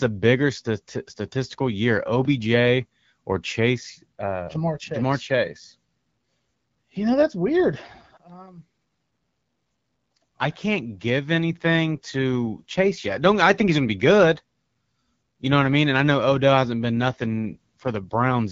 a bigger st- statistical year, OBJ or Chase uh, Ja'Marr Chase. Ja'Marr Chase. You know that's weird. Um, I can't give anything to Chase yet. Don't I think he's going to be good? You know what I mean? And I know Odell hasn't been nothing for the Browns,